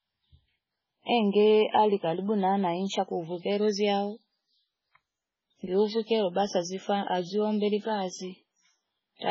engee alikaribu na naicha kuvelu kero vyao, kuzuu kero basi zifa azumbili kazi